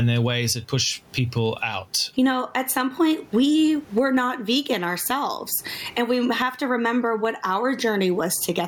there are ways that push people out. You know, at some point, we were not vegan ourselves. And we have to remember what our journey was to get